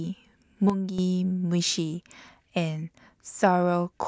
Mugi Meshi and Sauerkraut